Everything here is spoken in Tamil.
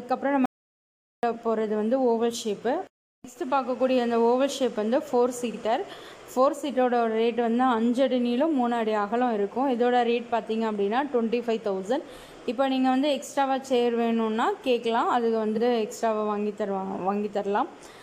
அதுக்கப்புறம் நம்ம போகிறது வந்து ஓவல் ஷேப்பு நெக்ஸ்ட்டு பார்க்கக்கூடிய அந்த ஓவல் ஷேப் வந்து ஃபோர் சீட்டர் ஃபோர் சீட்டோட ரேட் வந்து அஞ்சடி நீளும் மூணு அடி அகலம் இருக்கும் இதோட ரேட் பார்த்திங்க அப்படின்னா டுவெண்ட்டி ஃபைவ் தௌசண்ட் இப்போ நீங்கள் வந்து எக்ஸ்ட்ராவாக சேர் வேணும்னா கேட்கலாம் அது வந்து எக்ஸ்ட்ராவாக வாங்கி தருவாங்க வாங்கி தரலாம்